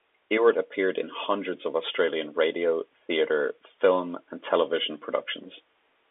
Ewart appeared in hundreds of Australian radio, theatre, film and television productions.